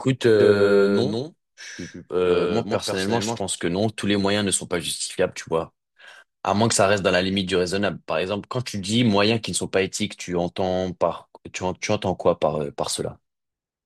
Écoute, euh, non. Je suis, euh, moi personnellement, je pense que non. Tous les moyens ne sont pas justifiables, tu vois. À moins que ça reste dans la limite du raisonnable. Par exemple, quand tu dis moyens qui ne sont pas éthiques, tu entends par, tu, en- tu entends quoi par, euh, par cela?